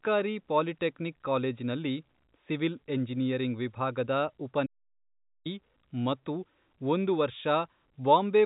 ಸರ್ಕಾರಿ ಪಾಲಿಟೆಕ್ನಿಕ್ ಕಾಲೇಜಿನಲ್ಲಿ civil engineering ವಿಭಾಗದ ಉಪನ್ಯಾಸಕರಾಗಿ ಮತ್ತು ಒಂದು ವರ್ಷ ಬಾಂಬೆ